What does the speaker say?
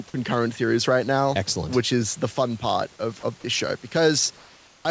concurrent theories right now. Excellent. Which is the fun part of, of this show. Because I